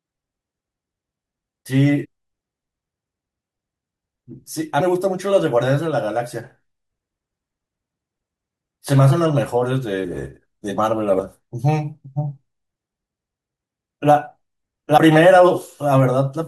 Sí, sí, a me gustan mucho las de Guardianes de la Galaxia. Se me hacen las mejores de, de Marvel, la verdad. Ujú, ujú. La, la primera, uf, la verdad, la